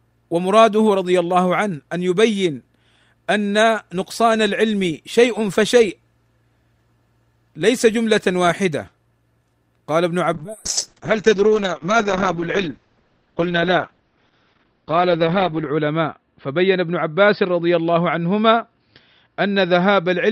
ومراده رضي الله عنه ان يبين ان نقصان العلم شيء فشيء ليس جمله واحده قال ابن عباس هل تدرون ما ذهاب العلم قلنا لا قال ذهاب العلماء فبين ابن عباس رضي الله عنهما ان ذهاب